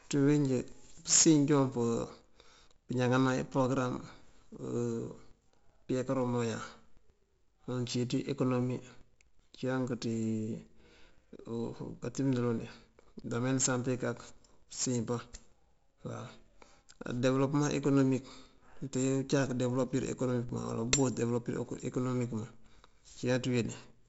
ţí uwínjí pësíyën joon pëñaganan ipërogëram bëyá karum bañaan. Uncí ţí ekonomi cíyank ţí katim kul wum dí domen sanëte kak pësiyën paŋ waw. Dewëlopëman ekonomik mënte ucáak dewëlopir ekonomikëman wala ubúrú waŋ dewëlopir ekonomikëman acína ţí weedí?